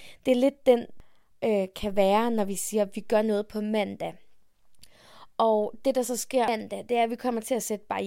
Det er lidt den, øh, kan være, når vi siger, at vi gør noget på mandag. Og det, der så sker mandag, det er, at vi kommer til at sætte